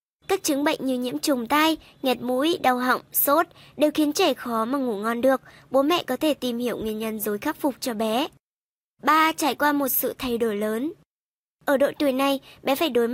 các chứng bệnh như nhiễm trùng tai, nghẹt mũi, đau họng, sốt đều khiến trẻ khó mà ngủ ngon được. Bố mẹ có thể tìm hiểu nguyên nhân rồi khắc phục cho bé. ba Trải qua một sự thay đổi lớn ở độ tuổi này, bé phải đối